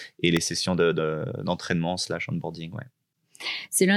et les sessions d'entraînement slash onboarding. Ouais. C'est l'un